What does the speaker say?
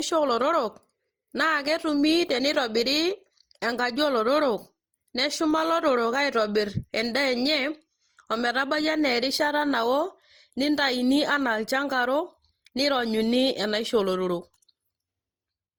oolotorok naa ketumi tenitobiri enkaji olotorok ,neshuma lotorok aitobir endaa enye ometabai anaa erishata nao, nitaini anaa ilchangaro nironyuni enaisho olotorok .